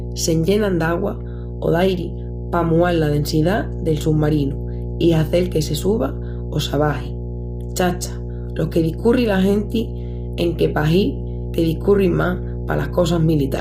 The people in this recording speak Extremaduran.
s'enllenan d'agua o d'airi pa mual la densidá del sumarinu i hazel que se suba o s'abaxi. Chacha, lo que discurri la genti enque pahi que discurrin más palas cosas miltaris!